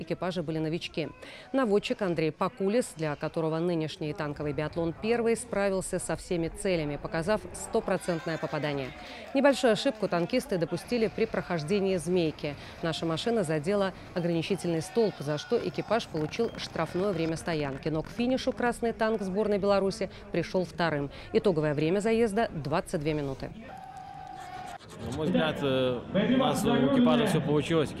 экипажа были новички. Наводчик Андрей Пакулис, для которого нынешний танковый биатлон первый, справился со всеми целями, показав стопроцентное попадание. Небольшую ошибку танкисты допустили при прохождении «Змейки». Наша машина задела ограничительный столб, за что экипаж получил штрафное время стоянки. Но к финишу красный танк сборной Беларуси пришел шел вторым. Итоговое время заезда – 22 минуты. На мой взгляд, э, у нас э, у экипажа все получилось,